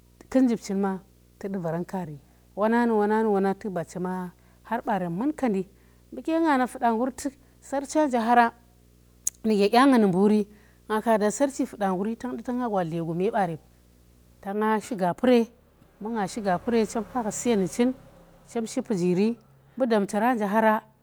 kus njii chem me tu du varan kaari wona nu wona tuk bachema har baren munkandi mbu ke nga na fuda ngur tuk sar chya nje hara nuge dya nga nu mburi, nga ka da sarchi fuda nguri tang du ta nga gwa dle gume ku baren tang shi gapure, mbu nga shi gapure chem ha gha siyan nu chii, chem shi pujiri, mbu damta ra nje hara,